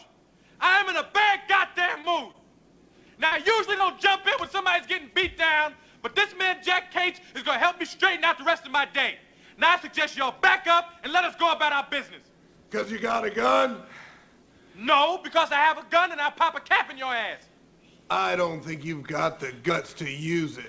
I am in a bad goddamn mood. Now, I usually don't jump in when somebody's getting beat down, but this man, Jack Cates, is going to help me straighten out the rest of my day. Now, I suggest y'all back up and let us go about our business. Because you got a gun? No, because I have a gun and I will pop a cap in your ass. I don't think you've got the guts to use it.